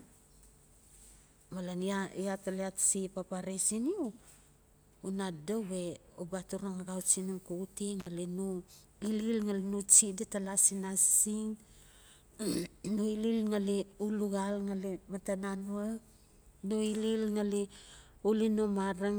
malen ya ya tala ya ta se papare sin yu u na adodo we u ba aturug axau chi nom xuxute ngali num ilil ngali num ilil ngali no chi di ta la sin asising no ilil ngali uli no mareng